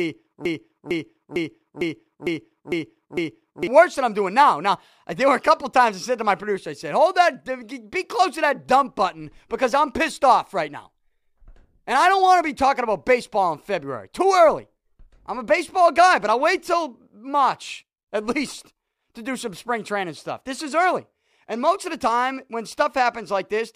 worse than I'm doing now. Now, there were a couple times I said to my producer, I said, hold that, be close to that dump button because I'm pissed off right now. And I don't want to be talking about baseball in February. Too early. I'm a baseball guy, but I'll wait till March at least to do some spring training stuff. This is early. And most of the time, when stuff happens like this,